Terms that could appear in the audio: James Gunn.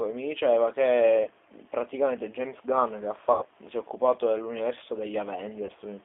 che mi diceva che praticamente James Gunn, che ha fatto- si è occupato dell'universo degli Avengers, mi